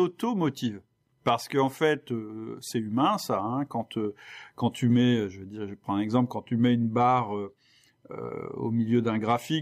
s'auto-motivent. Parce qu'en fait, euh, c'est humain ça. Hein, quand euh, quand tu mets, je veux dire, je prends un exemple, quand tu mets une barre euh, au milieu d'un graphique,